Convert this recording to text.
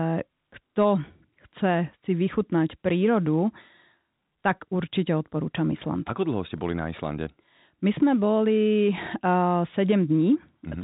kto chce si vychutnať prírodu, tak určite odporúčam Island. Ako dlho ste boli na Islande? My sme boli uh, eh, 7 dní mm-hmm.